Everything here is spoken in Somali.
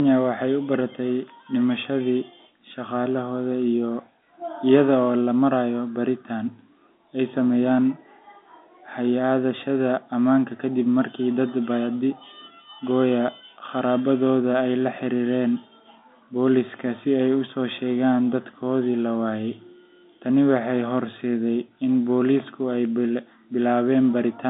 Kenya waxay u baratay dhimashadii Shakahola iyada oo loo marayo baaritaan ay sameeyeen hay’adaha ammaanka kadib markii dad baadi-goobaya qaraabadooda ay la xiriireen booliiska si ay u soo sheegaan dadkoodii la waayay. Tani waxay horseeday in boolisku ay bilaabeen baaritaan,